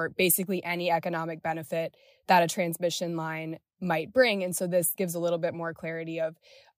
basically any economic benefit that a transmission line might bring. And so this gives a little bit more clarity of